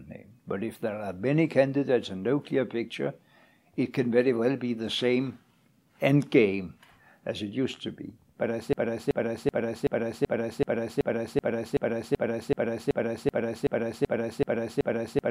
name. But if there are many candidates and no clear picture, it can very well be the same end game as it used to be. But I think, another